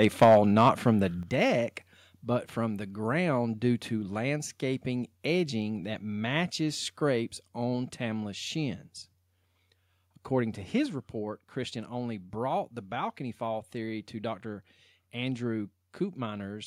a fall not from the deck, but from the ground due to landscaping edging that matches scrapes on Tamla's shins. According to his report, Christian only brought the balcony fall theory to Dr. Andrew Koopmeiners